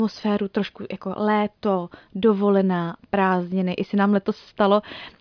atmosféru trošku jako léto, dovolená, prázdniny. I se nám letos stalo